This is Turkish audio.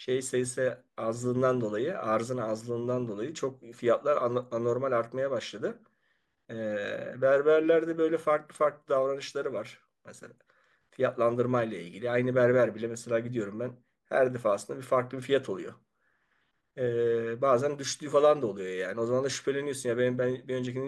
şey sayısı azlığından dolayı arzın azlığından dolayı çok fiyatlar ano- anormal artmaya başladı. E, berberlerde böyle farklı farklı davranışları var. Mesela fiyatlandırma ile ilgili aynı berber bile mesela gidiyorum ben her defasında bir farklı bir fiyat oluyor. E, bazen düştüğü falan da oluyor yani. O zaman da şüpheleniyorsun ya ben, ben bir öncekini